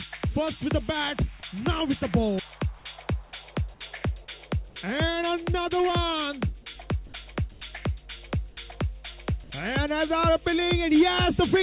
First with the bat, now with the ball. are appealing, and yes, the finger